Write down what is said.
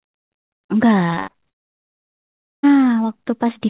enggak. waktu pas di